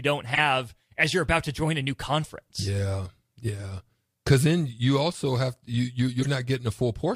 don't have as you're about to join a new conference? Yeah, yeah. Because then you also have you, you you're not getting a full portion